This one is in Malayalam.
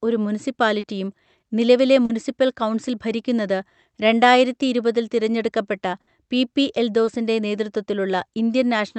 ഒരു മുനിസിപ്പാലിറ്റിയും നിലവിലെ മുനിസിപ്പൽ കൗൺസിൽ ഭരിക്കുന്നത് രണ്ടായിരത്തിഇരുപതിൽ തിരഞ്ഞെടുക്കപ്പെട്ട പി പി എൽദോസിൻ്റെ നേതൃത്വത്തിലുള്ള ഇന്ത്യൻ നാഷണൽ